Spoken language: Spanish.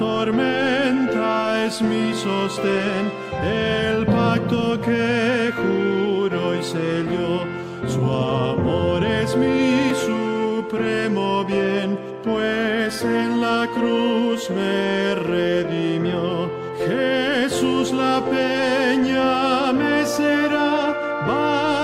tormenta es mi sostén, el pacto que juro y sello, su amor es mi supremo bien, pues en la cruz me redimió. Jesús la peña me será base